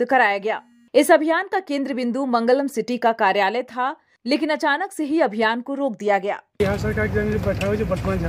कराया गया इस अभियान का केंद्र बिंदु मंगलम सिटी का कार्यालय था लेकिन अचानक से ही अभियान को रोक दिया गया बिहार सरकार की जो वर्तमान